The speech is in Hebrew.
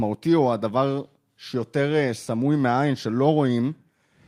משמעותי, או הדבר שיותר אה, סמוי מהעין, שלא רואים,